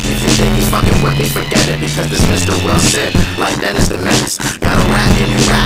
If you think you fucking with me, forget it. Because this Mr. Wilson, like Dennis the Menace. Got a rack and you rap?